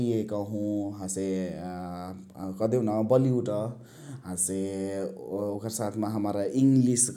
कहु । हसे कदेउन बलिवुड । हसे ओकर साथमा हमरा इङ्लिश